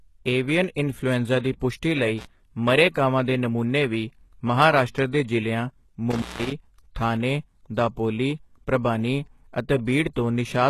avian influenza ਦੀ ਪੁਸ਼ਟੀ ਲਈ ਮਰੇ ਕਾਵਾਂ ਦੇ ਨਮੂਨੇ ਵੀ ਮਹਾਂਰਾਸ਼ਟਰ ਦੇ ਜ਼ਿਲਿਆਂ ਥਾਨੇ, ਦਾਪੋਲੀ, ਪ੍ਰਭਾਨੀ ਅਤੇ ਬੀੜ ਤੋਂ ਨਿਸ਼ਾਦ